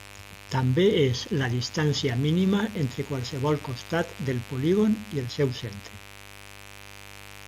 També és la distància mínima entre qualsevol costat del polígon i el seu centre.